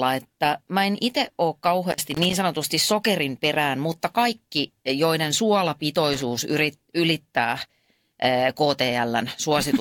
että mä en itse ole kauheasti niin sanotusti sokerin perään, mutta kaikki, joiden suolapitoisuus yrit, ylittää eh, KTLn